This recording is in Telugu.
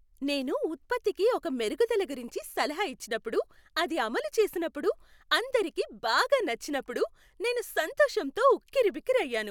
నేను ఉత్పత్తికి ఒక మెరుగుదల గురించి సలహా ఇచ్చినప్పుడు, అది అమలు చేసినప్పుడు, అందరికీ బాగా నచ్చినప్పుడు నేను సంతోషంతో ఉక్కిరిబిక్కిరి అయ్యాను.